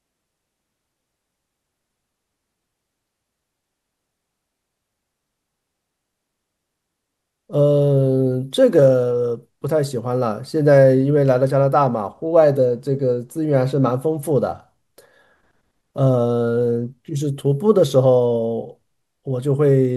呃，这个不太喜欢了。现在因为来到加拿大嘛，户外的这个资源还是蛮丰富的。呃，就是徒步的时候，我就会